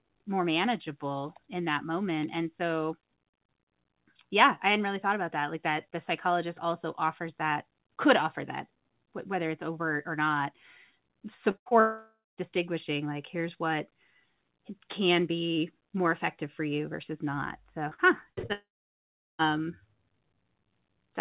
more manageable in that moment. And so, yeah, I hadn't really thought about that. Like that, the psychologist also offers that, could offer that, whether it's overt or not, support distinguishing, like, here's what can be more effective for you versus not. So, huh, it's um,